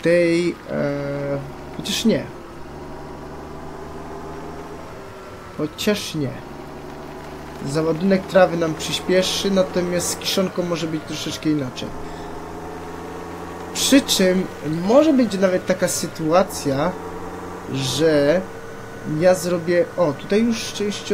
tej, e, chociaż nie. Chociaż nie. Załadunek trawy nam przyspieszy, natomiast z kiszonką może być troszeczkę inaczej. Przy czym może być nawet taka sytuacja, że ja zrobię... O, tutaj już częściowo